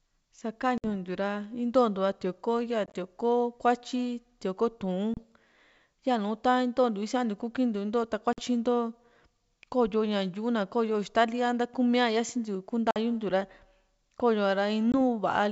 saka ñuu ntiu ra intontua tío´ko ya tío´ko kuatyi tío´ko tuun yanu ta ntontiu isiantiu into takuatyi into koyo ña yu´u na koyo ixtali a ntakumiaa yasintiu kuu ntayuntiu ra koyo´ara in núu va´a